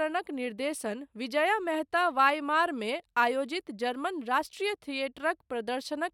निर्देशन विजया मेहता वाइमारमे आयोजित जर्मन राष्ट्रीय थियेटरक प्रदर्शनक